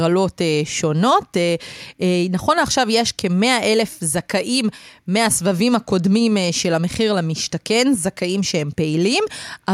הגרלות שונות. נכון לעכשיו יש כ-100 אלף זכאים מהסבבים הקודמים של המחיר למשתכן, זכאים שהם פעילים,